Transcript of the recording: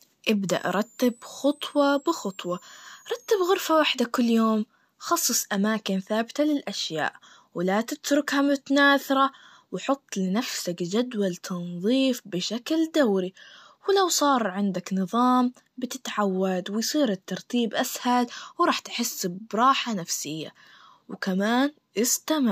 تجدر تختار أوجات فاضية, مثل جبل النوم, أو وججت الإنتظار, ممكن بعد تستخدم الكتب الصوتية, واسمعها بالطريج, ممكن تختار كتب قصيرة بالبداية, عشان ما تحس إن الموضوع متعب, بل بالعكس, ممتع ومسلي وكمان مشوق.